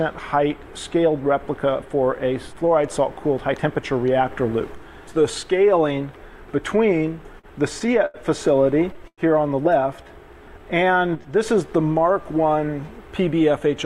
height scaled replica for a fluoride salt cooled high temperature reactor loop. So the scaling between the CIET facility here on the left and this is the Mark I PBFHR